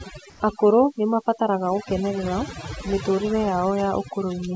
Akũrũ nimarabatara gukenerera mitũririe yao ya ũkũrũ-ini